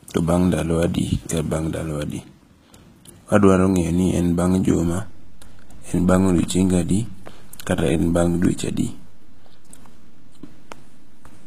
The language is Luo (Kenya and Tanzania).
to bang' ndalo adi kata ndalo adi, adwaro nge'ni en bang juma?, en bang' odiochienge adi? kata en bang dweche adi?